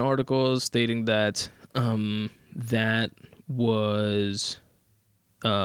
articles stating that um, that was